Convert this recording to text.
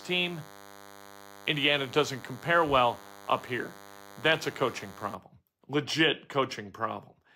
team, Indiana doesn't compare well up here. That's a coaching problem, legit coaching problem.